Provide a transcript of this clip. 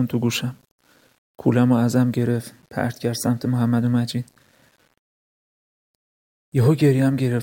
تو گوشم. کولم و ازم گرفت پرت کرد سمت محمد و مجید. یهو گریم گرفت